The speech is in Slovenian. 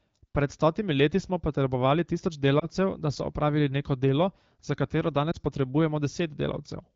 Pred stotimi leti smo potrebovali tisoč delavcev, da so opravili neko delo, za katero danes potrebujemo deset delavcev.